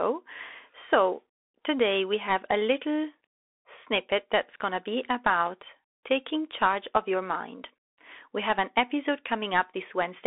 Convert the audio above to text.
So, today we have a little snippet that's going to be about taking charge of your mind. We have an episode coming up this Wednesday